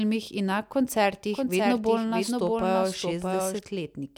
filmih in na koncertih vedno bolj nastopajo šestdesetletniki.